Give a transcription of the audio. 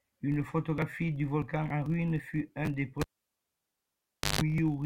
Une photographie du volcan en ruine fut un des premiers Yomiuri